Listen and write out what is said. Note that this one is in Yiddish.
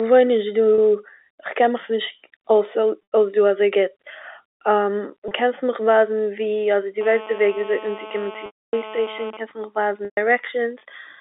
וואוין נישט דא, איך קען מיך נישט אויס דא אזוי גוט, קענסט מיך ווייזן וויאזוי דו ווייסט די וועג וויאזוי אנצוקומען צו פאליס סטעישן, קענסט מיך ווייזן דיירעקשנס,